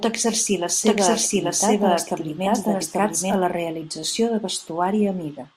exercir la seva activitat en establiments dedicats a la realització de vestuari a mida.